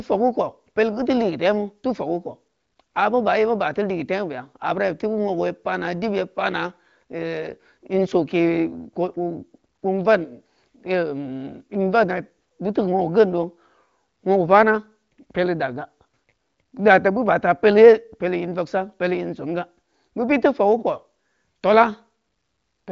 fogeu kou peli geu teu ligeu temu abeu beya beu ba teu ligeu temu beya abura beu teu woo ge yeb pana dib yeb pana in soke beu teu keu woogeh geendo woogeu vana peli daga beu bata peli ye-peli in vagsa-peli in songa beu bid teu fogeu kou toolah